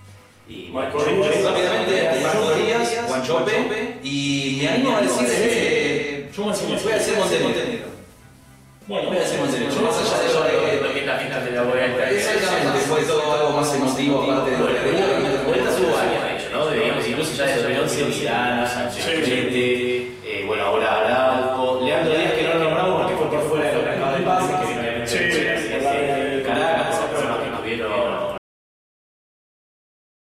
y Marco Díaz, rápidamente, Marco Díaz, Juan Chope y me animo a decir que... Eh, yo Voy a decir Montenegro. Bueno, voy a decir Montenegro. más allá de lo que, es la gestión de la vuelta. Exactamente, fue todo algo más emotivo aparte de bueno, lo que realmente fue Vueltas hubo varias, de hecho, ¿no? Debíamos incluso ya desde 2011 Milano, Sánchez sí. Eh, bueno, ahora Araujo, Leandro Díaz, que no lo nombramos porque fue por fuera de los mercados de pases, que vino obviamente por después accidente Caracas, por los problemas que tuvieron